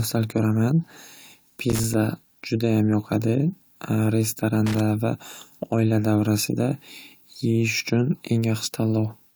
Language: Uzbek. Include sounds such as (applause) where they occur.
afzal ko'raman pizza judayam yoqadi (hesitation) restoranda va oila davrasida yeyish uchun eng yaxshi tanlov.